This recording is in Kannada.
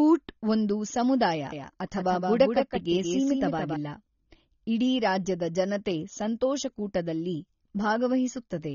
ಕೂಟ್ ಒಂದು ಸಮುದಾಯ ಅಥವಾ ಬುಡಕಟ್ಟಿಗೆ ಸೀಮಿತವಾಗಿಲ್ಲ - ಇಡೀ ರಾಜ್ಯದ ಜನತೆ ಸಂತೋಷಕೂಟದಲ್ಲಿ ಭಾಗವಹಿಸುತ್ತದೆ.